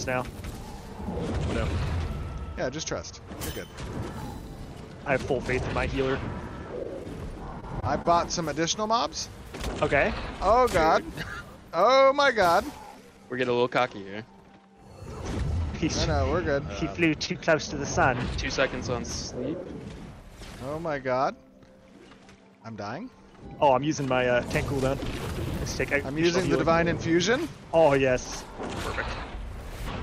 now. No. Yeah, just trust. You're good. I have full faith in my healer. I bought some additional mobs. Okay. Oh god. oh my god. We're getting a little cocky here. He's, no, we're good. He um, flew too close to the sun. Two seconds on sleep. Oh my god. I'm dying. Oh, I'm using my uh, tank cooldown. Let's take. I'm using the divine infusion. Oh yes.